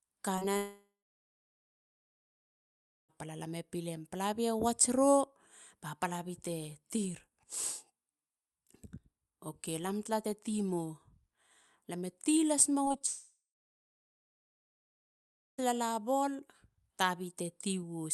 Kanen hapala. lam e pileim. palabi e watch ro ba palabi tir. O k. lam tala te ti mou. lam e ti las mou i lala ball. tabi te ti wasina.